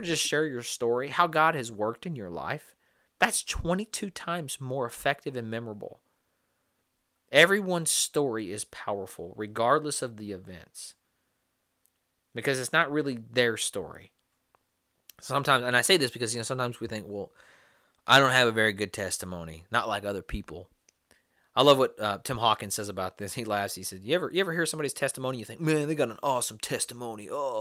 to just share your story, how God has worked in your life, that's 22 times more effective and memorable Everyone's story is powerful, regardless of the events, because it's not really their story. Sometimes, and I say this because, you know, sometimes we think, well, I don't have a very good testimony, not like other people. I love what uh, Tim Hawkins says about this. He laughs. He said, "You ever, you ever hear somebody's testimony? You think, man, they got an awesome testimony. Oh,